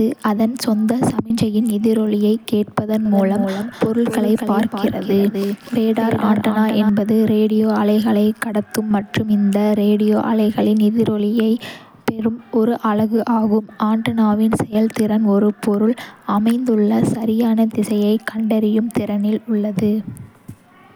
அதன் சொந்த சமிக்ஞையின் எதிரொலியைக் கேட்பதன் மூலம் பொருட்களை "பார்க்கிறது. ரேடார் ஆண்டெனா என்பது ரேடியோ அலைகளை கடத்தும் மற்றும் இந்த ரேடியோ அலைகளின் எதிரொலிகளைப் பெறும் ஒரு அலகு ஆகும். ஆன்டெனாவின் செயல்திறன் ஒரு பொருள் அமைந்துள்ள சரியான திசையைக் கண்டறியும் திறனில் உள்ளது.